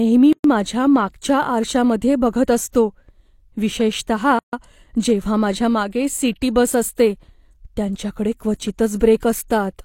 नेहमी माझ्या मागच्या आरशामध्ये बघत असतो, विशेषतहा जेव्हा माझ्या मागे सिटी बस असते. त्यांच्याकडे क्वचितच ब्रेक असतात.